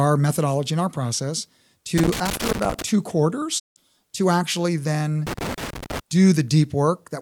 our methodology and our process to after about 2 quarters to actually then do the deep work that